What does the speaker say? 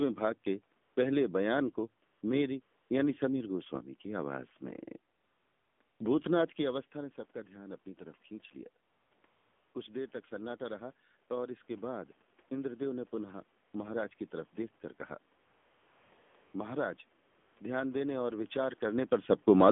भाग के पहले बयान को मेरी यानी समीर गोस्वामी की आवाज में भूतनाथ की अवस्था ने सबका ध्यान अपनी तरफ खींच लिया कुछ देर तक सन्नाटा रहा और इसके बाद इंद्रदेव ने पुनः महाराज की तरफ देखकर कहा महाराज ध्यान देने और विचार करने पर सबको